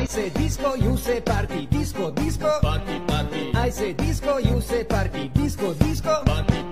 I say disco, you say party, disco, disco, party, party. I say disco, you say party, disco, disco, party.